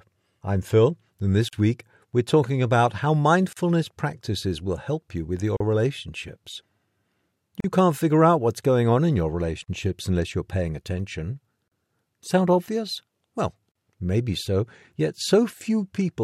I'm Phil, and this week we're talking about how mindfulness practices will help you with your relationships. You can't figure out what's going on in your relationships unless you're paying attention. Sound obvious? Well, maybe so, yet so few people